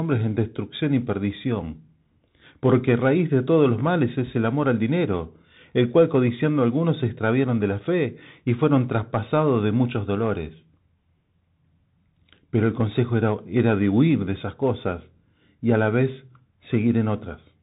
hombres en destrucción y perdición. Porque raíz de todos los males es el amor al dinero, el cual codiciando algunos se extraviaron de la fe y fueron traspasados de muchos dolores. Pero el consejo era, era de huir de esas cosas y a la vez seguir en otras.